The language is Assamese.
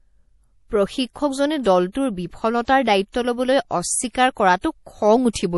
প্ৰশিক্ষকজনে দলটোৰ বিফলতাৰ দায়িত্ব ল'বলৈ অস্বীকাৰ কৰাটো খং